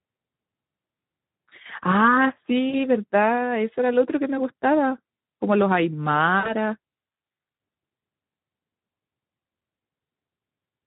Ah, sí, verdad, eso era el otro que me gustaba, como los Aymara.